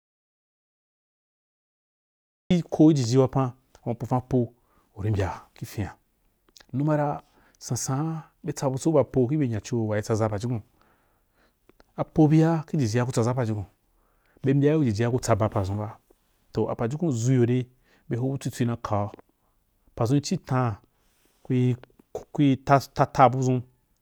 uhwenijiko ijij wapan uma pofanpo uri mbya kifene numara sansana betsa buts o bapo kibe nyacha wai tsaza pajukun, apo bia kijijia kutsaba pazunba toh apajukun zuyode be hobu tswi tswi nakau pazun ichi tana, kiu-kiu tastaa buzun